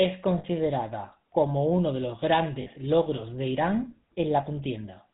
Es considerada como uno de los grandes logros de Irán en la contienda.